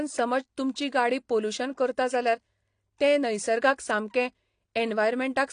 समज तुमची गाडी पोलुशन करता जाल्यार तें नैसर्गाक सामकें, एनवायरमॅण्टाक